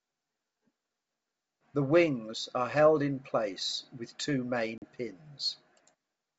The wings are held in place with two main pins.